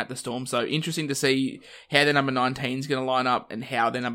at the Storm. So interesting to see how their number 19 is going to line up and how their number